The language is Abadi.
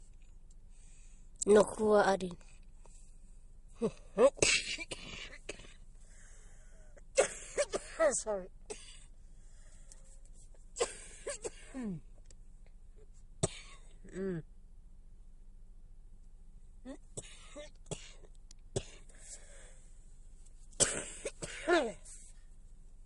Noku a'adina